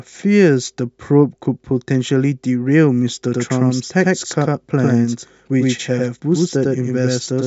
fears the probe could potentially derail Mister Trump's tax cut plans which have boosted investors